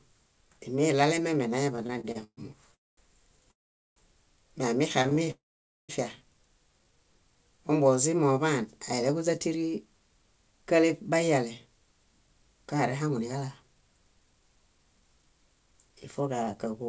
źimiɭalememe nañaḃanadiamo. Meamixamifia, ombozimuoḃaan aileḃuźa tíri káleṗ baiyale. Karehaŋuniġalaa, ífoġaġo.